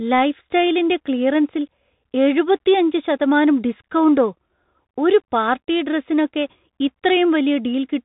ലൈഫ്സ്റ്റൈലിന്‍റെ ക്ലിയറൻസിൽ എഴുപത്തിയഞ്ച് ശതമാനം ഡിസ്കൗണ്ടോ! ഒരു പാർട്ടി ഡ്രസ്സിനൊക്കെ ഇത്രയും വലിയ ഡീൽ